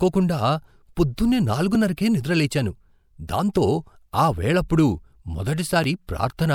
అనుకోకుండా పొద్దున్నే నాలుగున్నరకే నిద్ర లేచాను, దాంతో ఆ వేళప్పుడు మొదటిసారి ప్రార్థన